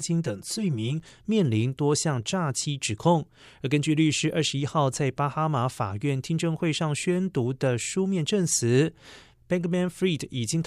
金等罪名，面临多项诈欺指控。而根据律师二十一号在巴哈马法院听证会上宣读的书面证词，Bankman-Fried 已经